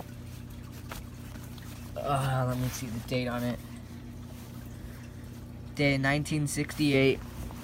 Uh, let me see the date on it. Day, 1968.